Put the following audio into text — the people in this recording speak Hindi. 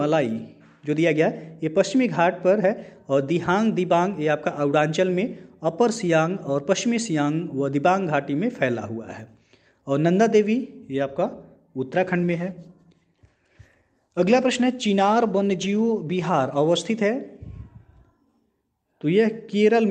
मलाई जो दिया गया ये पश्चिमी घाट पर है और दिहांग दिबांग ये आपका अरुणाचल में अपर सियांग और पश्चिमी सियांग व दिबांग घाटी में फैला हुआ है और नंदा देवी ये आपका उत्तराखंड में है अगला प्रश्न है चिनार वन्यजीव बिहार अवस्थित है तो यह केरल